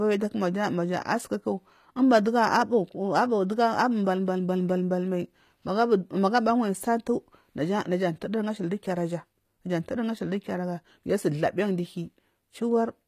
magu abu magukura buduhawu asadu arkuraga nagu asumai nagu anaburi wu asinajan viri nda maja anu maja indunuba ku maja asukuku umbadugu abu balbalmai magu abarwai satu naja turigu du kiraja satu tudurun du kiraja kuja asathlabiyagu du hi chwar